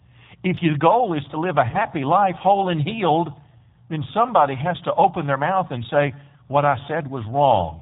If your goal is to live a happy life, whole and healed, then somebody has to open their mouth and say, What I said was wrong.